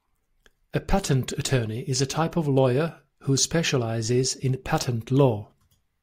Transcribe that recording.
A patent attorney is a type of lawyer who specialises in patent law